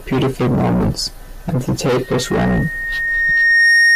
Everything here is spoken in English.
beautiful moments...and the tape was running.